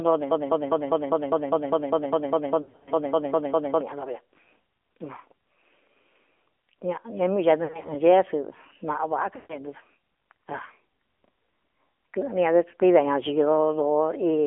ne avanoñña é míi canɨ neꞌɨnceé sɨ naꞌa vaꞌa ntɨ ɨ kɨ̄ꞌɨni ña kkuida ña cīdo dōo í